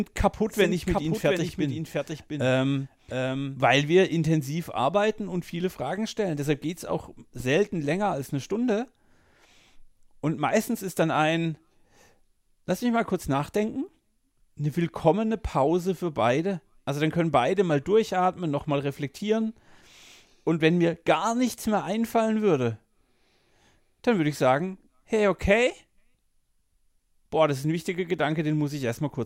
sind kaputt, wenn ich mit ihnen fertig bin. Ähm, weil wir intensiv arbeiten und viele Fragen stellen. Deshalb geht es auch selten länger als eine Stunde. Und meistens ist dann ein, Lass mich mal kurz nachdenken. Eine willkommene Pause für beide. Also dann können beide mal durchatmen, nochmal reflektieren. Und wenn mir gar nichts mehr einfallen würde, dann würde ich sagen, hey, okay. Boah, das ist ein wichtiger Gedanke, den muss ich erstmal kurz